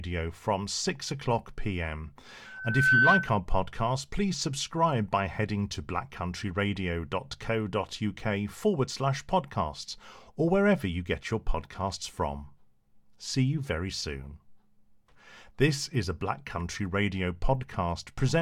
Radio from 6 o'clock pm. And if you like our podcast, please subscribe by heading to blackcountryradio.co.uk forward slash podcasts or wherever you get your podcasts from. See you very soon. This is a Black Country Radio podcast presented